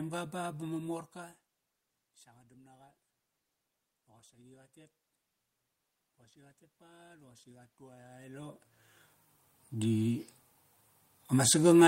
emga ba bam morka, sa qa dam naqa. Da qosaqi qa tet, kosi qatet pa da qosi qa tu a elo. Di ama saganga